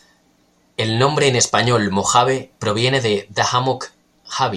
El nombre en español "mojave" proviene de "d'hamok-habi"